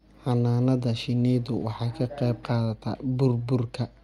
Xannaanada shinnidu waxay ka qayb qaadataa burburka